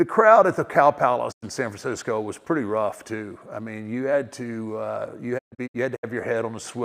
the crowd at the Cow Palace in San Francisco was pretty rough too. I mean, you had to uh, you had to be you had to have your head on a swivel